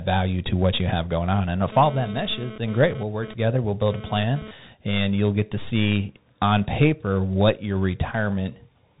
value to what you have going on? And if all that meshes, then great. We'll work together, we'll build a plan, and you'll get to see on paper what your retirement